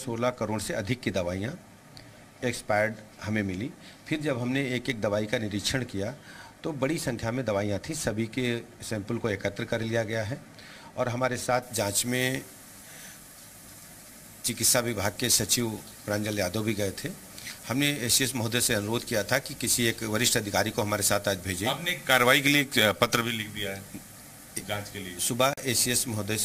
सोलह करोड़ से अधिक की दवाइयाँ एक्सपायर्ड हमें मिली फिर जब हमने एक एक दवाई का निरीक्षण किया तो बड़ी संख्या में दवाइयाँ थीं सभी के सैंपल को एकत्र कर लिया गया है और हमारे साथ जांच में चिकित्सा विभाग के सचिव प्रांजल यादव भी गए थे हमने एस महोदय से अनुरोध किया था कि किसी एक वरिष्ठ अधिकारी को हमारे साथ आज भेजें आपने कार्रवाई के लिए पत्र भी लिख दिया है जांच के लिए सुबह एस महोदय